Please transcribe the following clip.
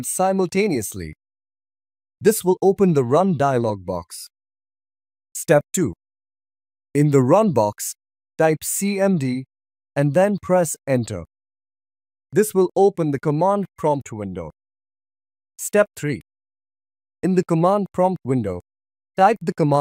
simultaneously. This will open the Run dialog box. Step 2. In the run box, type CMD and then press Enter. This will open the command prompt window. Step 3. In the command prompt window, type the command